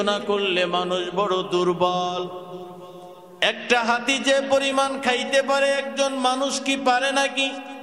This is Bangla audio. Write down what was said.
করলে মানুষ বড় দুর্বল একটা হাতি যে পরিমাণ খাইতে পারে একজন মানুষ কি পারে নাকি